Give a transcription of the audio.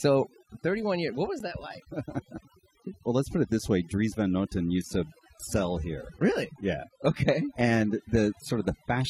So 31 years. What was that like? well, let's put it this way. Dries Van Noten used to sell here. Really? Yeah. Okay. And the sort of the